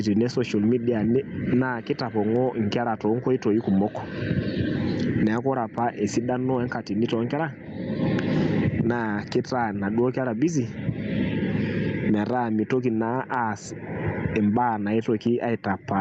e  social media naa keitapong'oo inkera toonkoitoi kumok. Neaku ore apa esidano enkatini toonkera naa keitaa naduo kera busy metaa neitoki naa aas imbaa naaitoki aitapaash